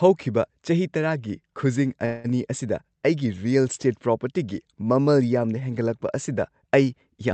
ꯍꯧꯈꯤꯕ ꯆꯍꯤ ꯇꯔꯥꯒꯤ ꯈꯨꯖꯤꯡ ꯲ ꯑꯁꯤꯗ ꯑꯩꯒꯤ ꯔꯤꯑꯦꯜ ꯢꯁꯇꯦꯠ ꯄ꯭ꯔꯣꯄꯔꯇꯤꯒꯤ ꯃꯃꯜ ꯌꯥꯝꯅ ꯍꯦꯟꯒꯠꯂꯛꯄ ꯑꯁꯤꯗ ꯑꯩ